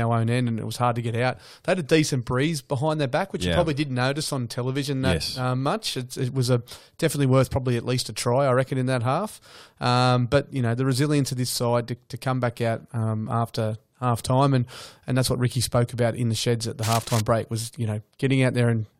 our own end, and it was hard to get out. They had a decent breeze behind their back, which yeah. you probably didn't notice on television that yes. Uh, much. It, it, was a definitely worth probably at least a try, I reckon, in that half. Um, but you know the resilience of this side to, to come back out um, after half time and and that's what Ricky spoke about in the sheds at the halftime break was you know getting out there and,